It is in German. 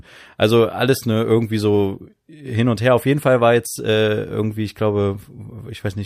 Also alles ne, irgendwie so hin und her. Auf jeden Fall war jetzt äh, irgendwie, ich glaube, ich weiß nicht,